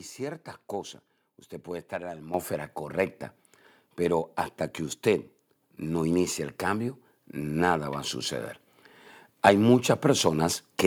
ciertas cosas. Usted puede estar en la atmósfera correcta, pero hasta que usted no inicie el cambio, nada va a suceder. Hay muchas personas que